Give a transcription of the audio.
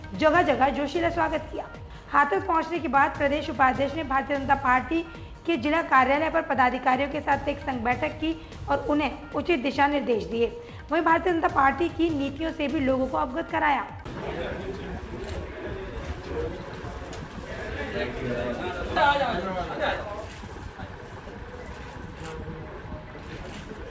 जगह जगह जोशीला स्वागत किया हाथरस पहुंचने के बाद प्रदेश उपाध्यक्ष ने भारतीय जनता पार्टी कि जिला कार्यालय पर पदाधिकारियों के साथ एक संघ बैठक की और उन्हें उचित दिशा निर्देश दिए वहीं भारतीय जनता पार्टी की नीतियों से भी लोगों को अवगत कराया